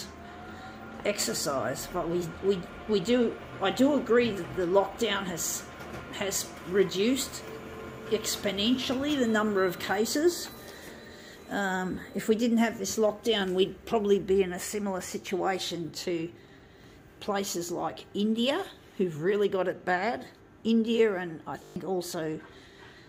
exercise but we we, we do I do agree that the lockdown has has reduced exponentially the number of cases um, if we didn't have this lockdown we'd probably be in a similar situation to places like India who've really got it bad. India and I think also,